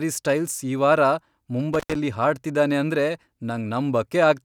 styles ಈ ವಾರ ಮುಂಬೈಯಲ್ಲಿ ಹಾಡ್ತಿದಾನೆ ಅಂದ್ರೆ ನಂಗ್ ನಂಬಕ್ಕೇ